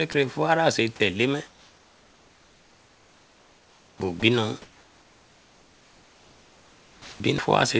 rake furah sai eta eleme bo obinoo,